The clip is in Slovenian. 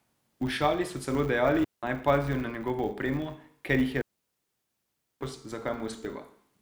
V šali so celo dejali, naj pazijo na njegovo opremo, ker jih je malenkost, zakaj mu uspeva.